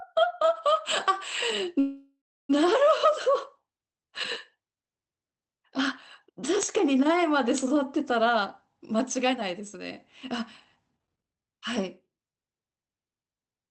なるほど。確かに苗まで育ってたら間違いないですね。あ、はい。